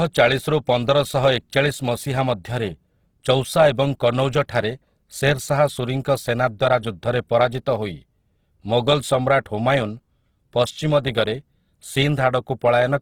ପନ୍ଦରଶହଏକଚାଳିଶ ମସିହା ମଧ୍ୟରେ ଚୌସା ଏବଂ କନୌଜ ଠାରେ ଶେର୍‌ଶାହା ସୁରୀଙ୍କ ସେନା ଦ୍ୱାରା ଯୁଦ୍ଧରେ ପରାଜିତ ହୋଇ, ମୋଗଲ ସମ୍ରାଟ ହୁମାୟୁନ୍ ପଶ୍ଚିମ ଦିଗରେ ସିନ୍ଧ୍ ଆଡ଼କୁ ପଳାୟନ